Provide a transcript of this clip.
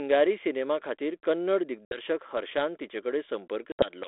चिंगारी सिनेमा खातीर कन्नड दिग्दर्शक हर्षान तिचे कडेन संपर्क